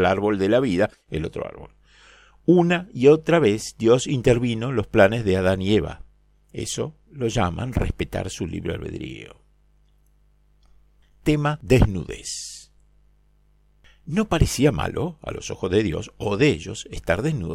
árbol de la vida, el otro árbol. Una y otra vez Dios intervino en los planes de Adán y Eva. Eso lo llaman respetar su libre albedrío. Tema desnudez. No parecía malo, a los ojos de Dios o de ellos, estar desnudos